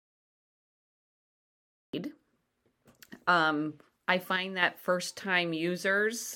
Um, I find that first time users